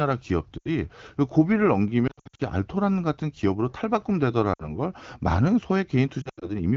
기업들이 그 고비를 넘기면 다시 알토란 같은 기업으로 탈바꿈 되더라는 걸 많은 소액 개인 투자자들이 이미